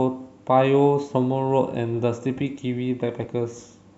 Toa Payoh Somme Road and the Sleepy Kiwi Backpackers